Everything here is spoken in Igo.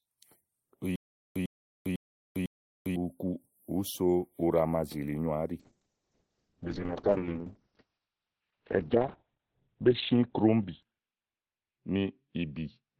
ukuù ùú so ùɖà màa zìlìnyoà áɖì be zi nɔ káni èdzá bé shĩ kròómbì mùnùm króm bì nììbì ìí do